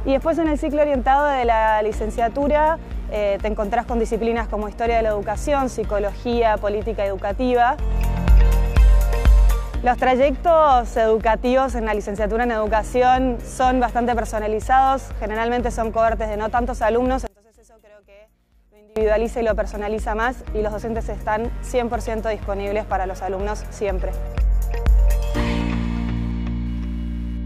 y después en el ciclo orientado de la licenciatura eh, te encontrás con disciplinas como historia de la educación, psicología, política educativa. Los trayectos educativos en la licenciatura en educación son bastante personalizados, generalmente son cohortes de no tantos alumnos, entonces eso creo que lo individualiza y lo personaliza más y los docentes están 100% disponibles para los alumnos siempre.